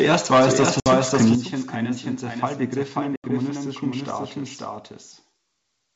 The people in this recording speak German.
Zuerst war es das Versuchskaninchen eines im Zerfall begriffenen kommunistischen Staates.